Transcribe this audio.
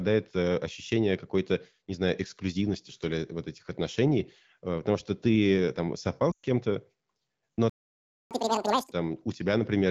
пропадает э, ощущение какой-то, не знаю, эксклюзивности, что ли, вот этих отношений. Э, потому что ты э, там совпал кем-то, но ты примерно понимаешь, что там у тебя, например,